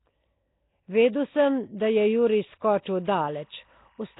Vedel sem, da je Jurij skočil daleč,